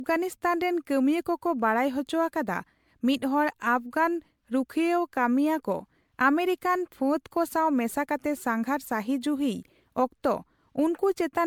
ᱟᱯᱜᱟᱱᱤᱥᱛᱷᱟᱱ ᱨᱮᱱ ᱠᱟᱹᱢᱤᱭᱟᱹ ᱠᱚᱠᱚ ᱵᱟᱲᱟᱭ ᱦᱚᱪᱚ ᱟᱠᱟᱫᱟ, ᱢᱤᱫᱦᱚᱲ ᱟᱯᱷᱜᱟᱱ ᱨᱩᱠᱷᱟᱹᱭᱟᱹᱣ ᱠᱟᱹᱢᱤᱭᱟᱹᱠᱚ ᱟᱢᱮᱨᱤᱠᱟᱨᱮᱱ ᱯᱷᱟᱹᱫ ᱠᱚ ᱥᱟᱣ ᱢᱮᱥᱟᱠᱟᱛᱮ ᱥᱟᱸᱜᱷᱟᱨ ᱥᱟᱹᱦᱤᱡᱩᱦᱤᱭ ᱚᱠᱛᱚ ᱩᱱᱠᱩ ᱪᱮᱛᱟᱱ